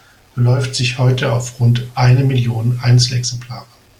beläuft sich heute auf rund eine Million Einzelexemplare.